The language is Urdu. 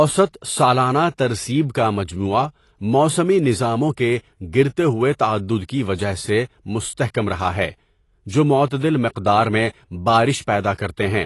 اوسط سالانہ ترسیب کا مجموعہ موسمی نظاموں کے گرتے ہوئے تعدد کی وجہ سے مستحکم رہا ہے جو معتدل مقدار میں بارش پیدا کرتے ہیں۔